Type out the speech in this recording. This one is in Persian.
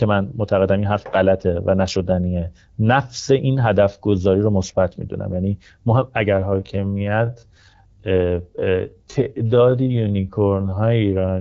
من معتقدم این حرف غلطه و نشدنیه نفس این هدف گذاری رو مثبت میدونم یعنی مهم اگر حاکمیت تعداد یونیکورن های ایرانی